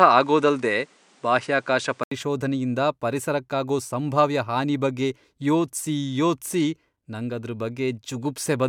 ಆಗೋದಲ್ದೇ ಬಾಹ್ಯಾಕಾಶ ಪರಿಶೋಧನೆಯಿಂದ ಪರಿಸರಕ್ಕಾಗೋ ಸಂಭಾವ್ಯ ಹಾನಿ ಬಗ್ಗೆ ಯೋಚ್ಸಿ ಯೋಚ್ಸಿ ನಂಗ್ ಅದ್ರ್ ಬಗ್ಗೆ ಜುಗುಪ್ಸೆ